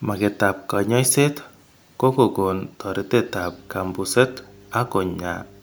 Magetab kanyoiset ko kokon toretetab kambuset ak konya